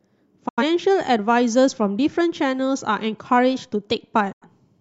financial advisers from different channels are encouraged to take part